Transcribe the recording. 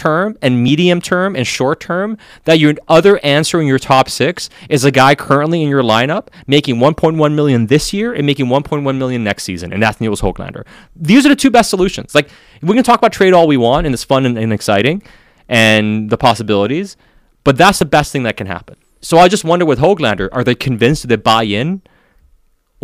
term and medium term and short term that your other answer in your top six is a guy currently in your lineup making 1.1 million this year and making 1.1 million next season, and that's Nils Hoglander. These are the two best solutions. Like we can talk about trade all we want, and it's fun and, and exciting, and the possibilities, but that's the best thing that can happen. So I just wonder with Hoglander, are they convinced they buy in?